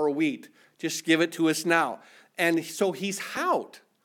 wheat. Just give it to us now. And so he's hiding out